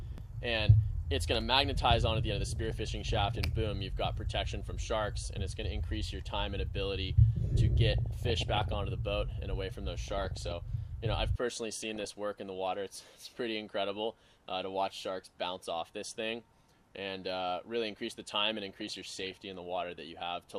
and it's going to magnetize onto the end of the spearfishing shaft, and boom, you've got protection from sharks, and it's going to increase your time and ability to get fish back onto the boat and away from those sharks. So, you know, I've personally seen this work in the water. It's it's pretty incredible uh, to watch sharks bounce off this thing and uh, really increase the time and increase your safety in the water that you have to